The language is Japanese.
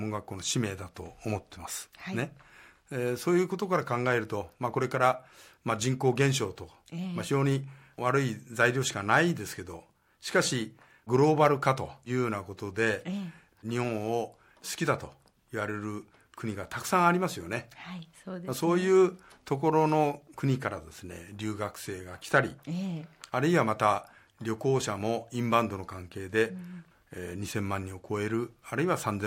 門学校の使命だと思ってます。はい、ねえー、そういうことから考えると、まあ、これから、まあ、人口減少と、えー、まあ、非常に悪い材料しかないですけどしかしグローバル化というようなことで、えー、日本を好きだと言われる国がたくさんありますよね。はいそうです、ね、そういうところの国からですね留学生が来たり、えー、あるいはまた旅行者もインバウンドの関係でえ2000万人を超えるあるいは3000